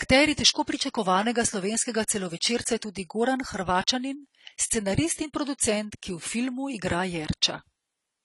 akterji težko pričakovanega slovenskega celovečerca je tudi Goran Hrvaćanin, scenarist in producent, ki v filmu igra Jerča.